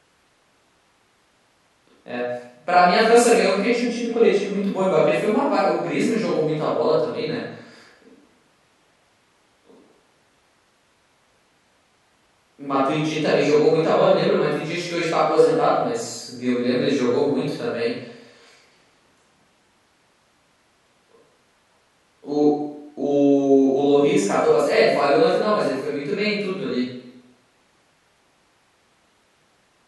É. Pra mim, a França ganhou porque tinha um time coletivo muito bom. O Mbappé foi uma. ba- O Griezmann jogou muita bola também, né? O Matuidi também jogou muita bola. Eu me lembro, o Matuidi acho que hoje tá aposentado, mas eu me lembro, ele jogou muito também. O, o, o Lloris catou bastante. É, ele falhou na final, mas ele foi muito bem em tudo ali.